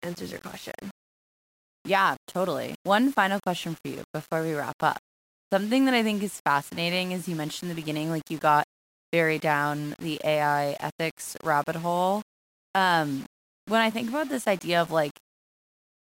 answers your question. Yeah, totally. One final question for you before we wrap up. Something that I think is fascinating is you mentioned in the beginning, like you got very down the AI ethics rabbit hole. Um, when I think about this idea of like